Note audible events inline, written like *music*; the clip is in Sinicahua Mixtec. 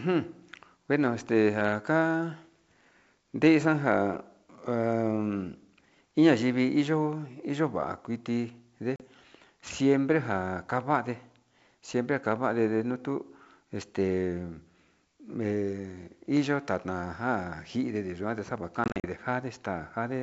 Ujun bueno este njaka ndexajan ha'a, *hesitation* ii ya'a yivi iyo iyakuati, nde siempre njan kavade, siempre kavade denotu este he iyo tata njan njide deyuade xavakana yua yide njade taxjade